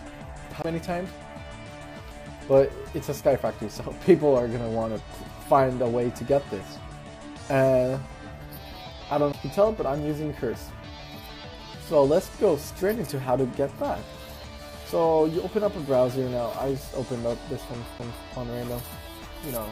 haven't many times, but it's a Sky Factory, so people are gonna want to find a way to get this. Uh, I don't you can tell, but I'm using Curse. So let's go straight into how to get that. So you open up a browser now. I just opened up this one on random. You know,